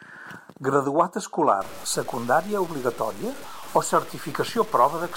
Graduat escolar secundària obligatòria o certificació prova